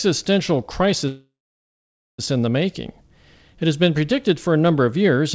existential crisis in the making. It has been predicted for a number of years,